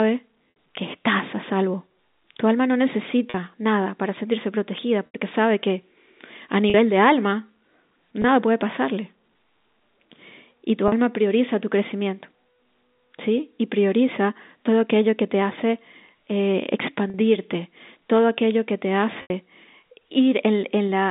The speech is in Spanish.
sabe que estás a salvo. Tu alma no necesita nada para sentirse protegida porque sabe que a nivel de alma nada puede pasarle. Y tu alma prioriza tu crecimiento. ¿Sí? Y prioriza todo aquello que te hace eh, expandirte, todo aquello que te hace ir en, la,